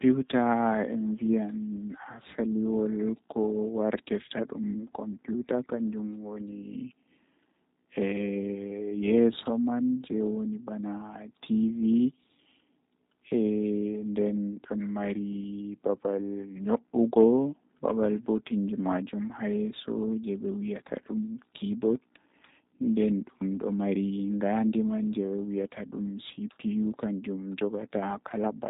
boosaru jei mi buri yiduki kanjum bosayel peskuturum baleejum ngam kanjum do don voowa himbe masin nden to voowi ma lattan bana sobaajo ma on tokkan wodugo hunndeeji duddum be